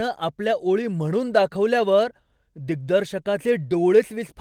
आपल्या ओळी म्हणून दाखवल्यावर दिग्दर्शकाचे डोळेच